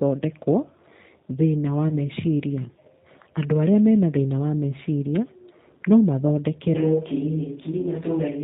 gũthondekwo thĩna wa meciria, andũ arĩa mena thĩna wa meciria no mathondekerwo kiriniki matũra-inĩ